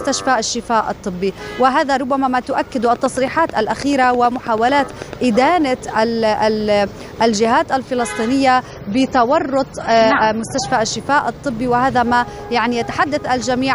مستشفى الشفاء الطبي وهذا ربما ما تؤكد التصريحات الأخيرة ومحاولات إدانة الجهات الفلسطينية بتورط آه، نعم. آه، مستشفى الشفاء الطبي وهذا ما يعني يتحدث الجميع